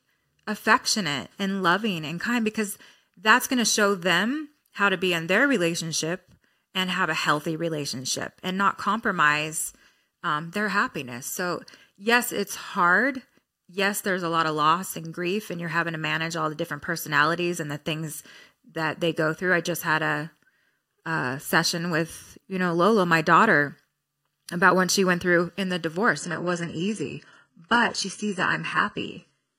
affectionate and loving and kind because that's going to show them how to be in their relationship and have a healthy relationship and not compromise um, their happiness. So, yes, it's hard. Yes, there's a lot of loss and grief, and you're having to manage all the different personalities and the things that they go through. I just had a, a session with, you know, Lola, my daughter, about when she went through in the divorce, and it wasn't easy, but she sees that I'm happy,